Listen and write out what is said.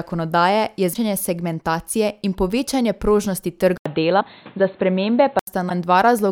zakonodaje je zmanjšanje segmentacije in povečanje prožnosti trga dela, za spremembe pa sta najmanj dva razloga,